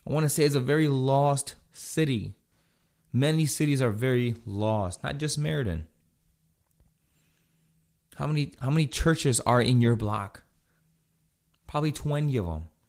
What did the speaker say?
I want to say it's a very lost city. Many cities are very lost, not just Meriden. How many how many churches are in your block? Probably 20 of them.